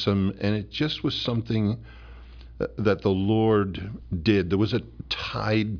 him. And it just was something uh, that the Lord did. There was a tide